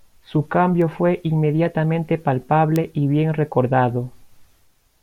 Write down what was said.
Su cambio fue inmediatamente palpable y bien recordado.